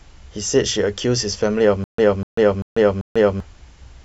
he said she accused his family of